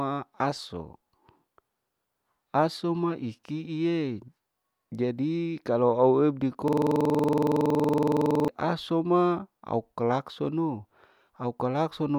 asu, asu ma ikiie jadi kalu au ebikota asuma au klaksonoo, au klasono